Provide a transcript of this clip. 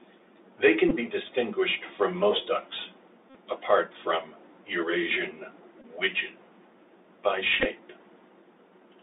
They can be distinguished from most ducks, apart from Eurasian wigeon, by shape.